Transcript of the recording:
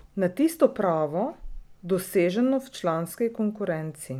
Na tisto pravo, doseženo v članski konkurenci.